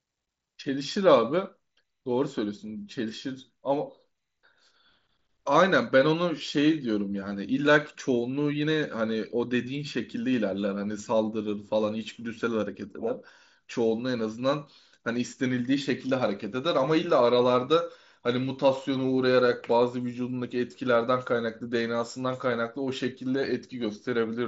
Çelişir abi. Doğru söylüyorsun. Çelişir ama Aynen ben onu şey diyorum yani illa ki çoğunluğu yine hani o dediğin şekilde ilerler hani saldırır falan içgüdüsel hareket eder. Çoğunluğu en azından hani istenildiği şekilde hareket eder ama illa aralarda hani mutasyona uğrayarak bazı vücudundaki etkilerden kaynaklı DNA'sından kaynaklı o şekilde etki gösterebilir